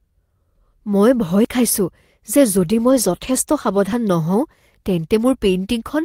মই ভয় খাইছো যে যদি মই যথেষ্ট সাৱধান নহওঁ তেন্তে মোৰ পেইণ্টিংখন